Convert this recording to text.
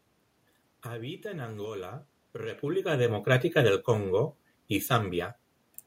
Habita en Angola, República Democrática del Congo y Zambia.